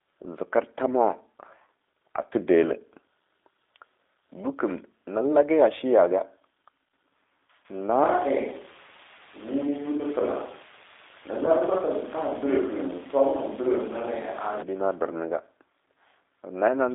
zeker thamawa atho deleh, bekem nan lage yashiyaga, na'een nyi ni yiu ni fena, ne lagama tha zeka han brah keh, thoma han brehm nani en anabi na dor nega, na en nang